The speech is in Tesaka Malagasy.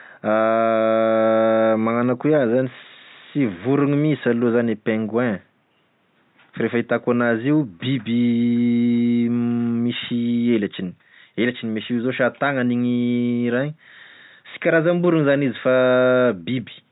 Magnano ako iaho zany, sy vorogny mihinsy aloa e pingouin, raha e fahitako enazy io biby misy elatriny, elatriny me sa io zao sa tagnany igny raha igny sy karazamborogny izany izy fa biby.